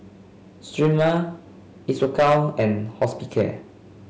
Sterimar Isocal and Hospicare